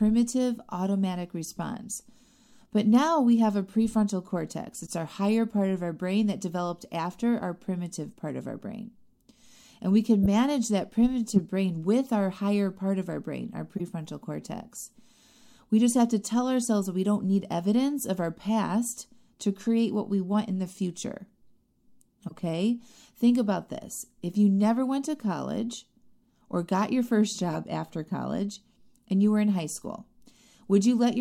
primitive automatic response. But now we have a prefrontal cortex. It's our higher part of our brain that developed after our primitive part of our brain. And we can manage that primitive brain with our higher part of our brain, our prefrontal cortex. We just have to tell ourselves that we don't need evidence of our past to create what we want in the future. Okay? Think about this. If you never went to college or got your first job after college and you were in high school, would you let